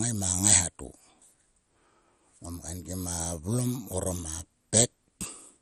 ngai ma ngaiha to. Ngom kaenkim a vlom orom a pek.